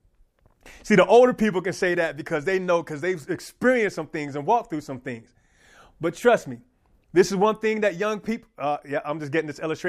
See, the older people can say that because they know, because they've experienced some things and walked through some things. But trust me, this is one thing that young people, uh, yeah, I'm just getting this illustration.